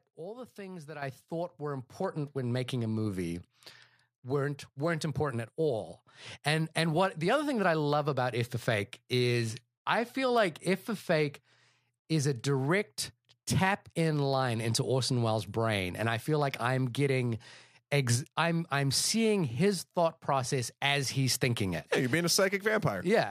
all the things that I thought were important when making a movie weren't weren't important at all. And and what the other thing that I love about F for Fake is I feel like F for Fake is a direct tap in line into Orson Welles' brain. And I feel like I'm getting ex- I'm I'm seeing his thought process as he's thinking it. Yeah, you're being a psychic vampire. Yeah,